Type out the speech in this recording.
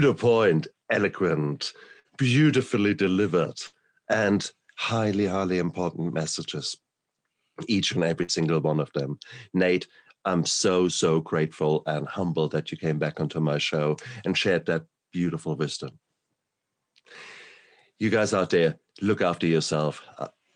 the point, eloquent beautifully delivered and highly, highly important messages, each and every single one of them. Nate, I'm so, so grateful and humble that you came back onto my show and shared that beautiful wisdom. You guys out there, look after yourself. Uh,